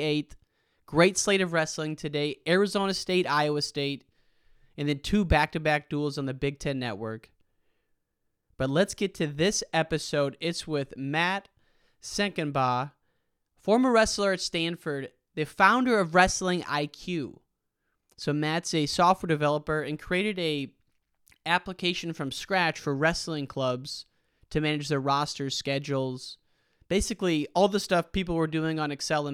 8th. Great slate of wrestling today Arizona State, Iowa State, and then two back to back duels on the Big Ten Network. But let's get to this episode. It's with Matt Senkenbaugh, former wrestler at Stanford, the founder of Wrestling IQ. So Matt's a software developer and created a application from scratch for wrestling clubs to manage their rosters, schedules, basically all the stuff people were doing on Excel and